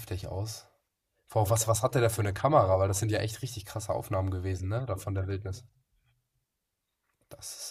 heftig aus. Boah, was, was hat der da für eine Kamera? Weil das sind ja echt richtig krasse Aufnahmen gewesen, ne? Da von der Wildnis. Das ist